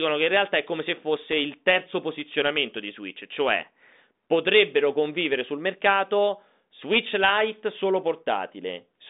che in realtà è come se fosse il terzo posizionamento di Switch, cioè potrebbero convivere sul mercato Switch Lite solo portatile,